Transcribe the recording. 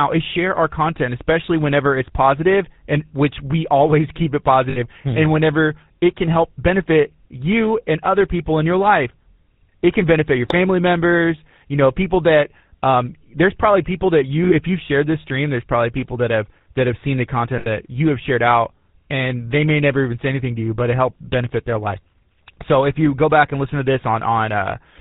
now, is share our content, especially whenever it's positive, and which we always keep it positive, hmm. and whenever it can help benefit you and other people in your life. It can benefit your family members, you know, people that um, there's probably people that you, if you've shared this stream, there's probably people that have that have seen the content that you have shared out and they may never even say anything to you, but it helped benefit their life. So if you go back and listen to this on on a, uh,